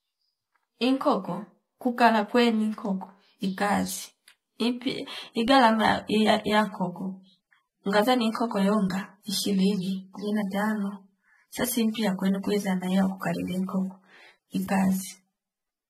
Inkoko kukala kweni inkoko ikazi ipi ighalama yqa iya yankoko ngaza ni nkoko yonga ishirini kumi na tano sasi mpya yakweno kwiza nayo yakukalini linkoko ikazi